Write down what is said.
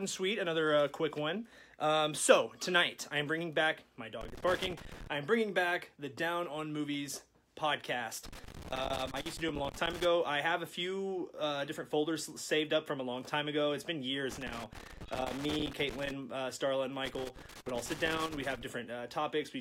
and sweet, another uh, quick one. Um, so tonight I am bringing back, my dog is barking, I am bringing back the Down on Movies podcast. Um, I used to do them a long time ago. I have a few uh, different folders saved up from a long time ago. It's been years now. Uh, me, Caitlin, uh, Starla, and Michael would all sit down. We'd have different uh, topics. We'd